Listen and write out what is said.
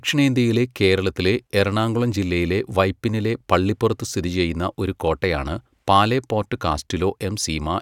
ദക്ഷിണേന്ത്യയിലെ കേരളത്തിലെ എറണാകുളം ജില്ലയിലെ വൈപ്പിനിലെ പള്ളിപ്പുറത്ത് സ്ഥിതിചെയ്യുന്ന ഒരു കോട്ടയാണ് പാലെപ്പോർട്ട് കാസ്റ്റിലോ എം സീമ